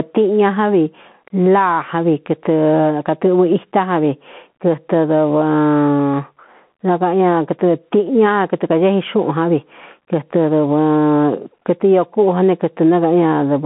tiꞌin ña já vi láa ján vi kɨtɨ kātɨꞌvɨ itá ján vi kɨtɨ dɨv nákꞌan ña kɨtɨ tiꞌin ñá a kɨtɨ kācéji xúꞌūn ján vi kɨkɨtɨ iō kúꞌū n ne kɨtɨ nákaꞌan ñadɨvɨ